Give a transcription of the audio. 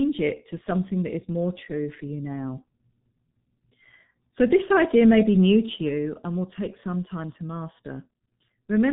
it to something that is more true for you now. So, this idea may be new to you and will take some time to master. Remember